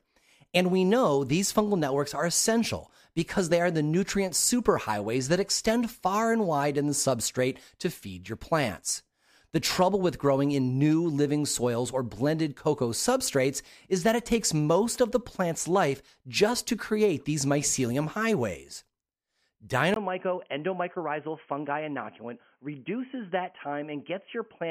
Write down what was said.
And we know these fungal networks are essential because they are the nutrient superhighways that extend far and wide in the substrate to feed your plants. The trouble with growing in new living soils or blended cocoa substrates is that it takes most of the plant's life just to create these mycelium highways. Dynomyco endomycorrhizal fungi inoculant reduces that time and gets your plant